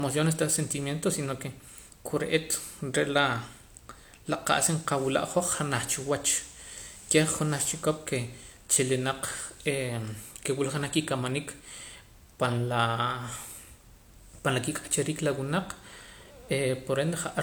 emociones tah sentimientos sino que kore'eet re'la la qa'sa nqawula' hoj janaj cha wach keh junaj chikop ke chilinaq kee wila junaj kikamaniik pan laa pan la kik'achariik la wunaq por ende ja'ar